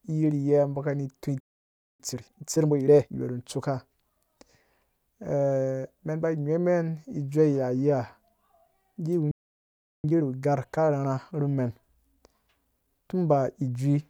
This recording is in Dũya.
yirye bo kani tõõi tser itserbo rhe iwu ru tsuuka eh menba ghweemen ijue ya yiya gee iwu ru gar, ka rharha ru men tumba ijui